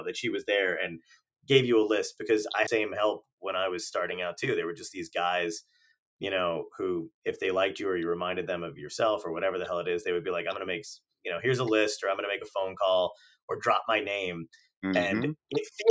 that she was there and gave you a list because I same help when I was starting out too. They were just these guys, you know, who if they liked you or you reminded them of yourself or whatever the hell it is, they would be like, I'm gonna make you know, here's a list or I'm gonna make a phone call or drop my name. Mm-hmm. And it feels